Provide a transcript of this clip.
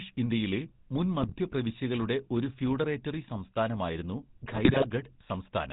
ഇന്ത്യയിലെ മുൻ മദ്ധ്യ പ്രവിശ്യകളുടെ ഒരു ഫ്യൂഡറേറ്ററി സംസ്ഥാനമായിരുന്നു ഖൈരാഗഢ് സംസ്ഥാനം.